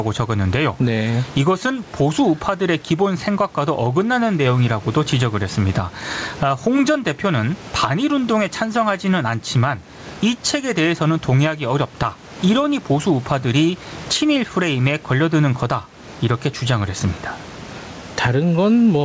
적었는데요. 네. 이것은 보수 우파들의 기본 생각과도 어긋나는 내용이라고도 지적을 했습니다. 아, 홍전 대표는 반일 운동에 찬성하지는 않지만 이 책에 대해서는 동의하기 어렵다. 이러니 보수 우파들이 친일 프레임에 걸려드는 거다 이렇게 주장을 했습니다. 다른 건